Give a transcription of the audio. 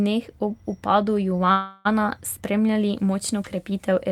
dneh ob upadu juana spremljali močno krepitev